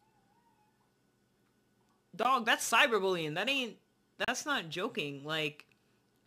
Dog, that's cyberbullying. That ain't... That's not joking. Like,